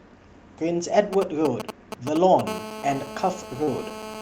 Prince Edward Road The Lawn and Cuff Road